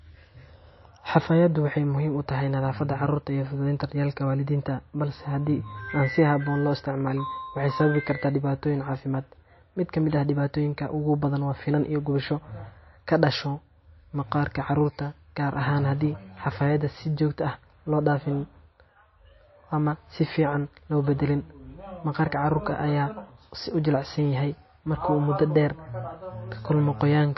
Xafaayaddu waxay muhiim u tahay nadaafadda carruurta iyo fududeynta daryeelka waalidiinta, balse haddii aan si habboon loo isticmaalin, waxay sababi kartaa dhibaatooyin caafimaad. Mid ka mid ah dhibaatooyinka ugu badan waa finan iyo gubasho ka dhasha maqaarka caruurta, gaar ahaan haddii xafaayadda si joogto ah loo dhaafin ama aan si fiican loo beddelin. Maqaarka caruurta aad ayuu u jilicsan yahay, marka uu muddo dheer la kulmo qoyaanka